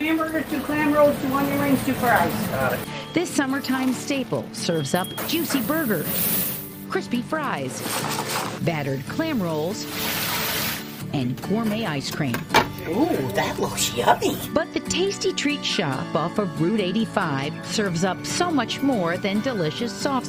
two clam rolls, two onion rings, two fries. This summertime staple serves up juicy burgers, crispy fries, battered clam rolls, and gourmet ice cream. Ooh, that looks yummy. But the Tastee Treat Shop off of Route 85 serves up so much more than delicious soft